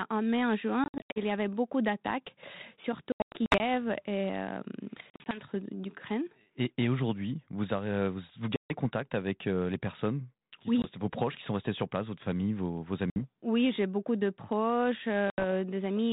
en mai, en juin, il y avait beaucoup d'attaques, surtout à Kiev et euh, au centre d'Ukraine. Et, aujourd'hui, euh, vous, vous, gardez contact avec les personnes vos proches qui sont restés sur place, votre famille, vos, amis Oui, j'ai beaucoup de proches, des